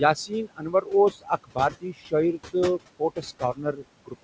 یٰسِین اَنور اۄس اَكھ بارَتی شٲعِر تہٕ پوٹس کارنر گروپُک